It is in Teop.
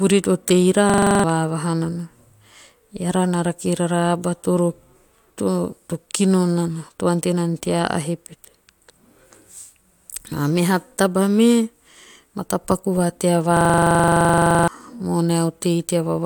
Eara na rake rara a aba toro to kino nana to ante nana tea ahe. Meha taba me. matapaku va tea va mon ae a otei tea